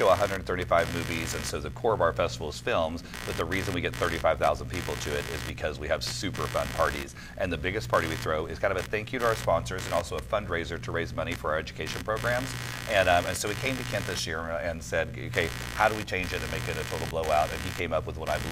135 movies, and so the core of our festival is films. But the reason we get 35,000 people to it is because we have super fun parties, and the biggest party we throw is kind of a thank you to our sponsors and also a fundraiser to raise money for our education programs. And um, and so we came to Kindt this year and said, okay, how do we change it and make it a total blowout? And he came up with what I